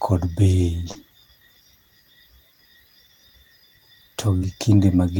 kod bei to gi kinde ma